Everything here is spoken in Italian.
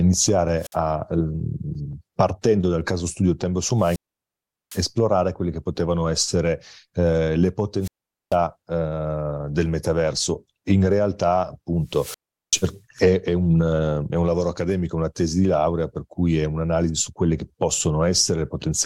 iniziare a, ehm, partendo dal caso studio Tembo su esplorare quelle che potevano essere eh, le potenzialità eh, del metaverso in realtà appunto è, è, un, è, un, lavoro accademico, una tesi di laurea, per cui è un'analisi su quelle che possono essere le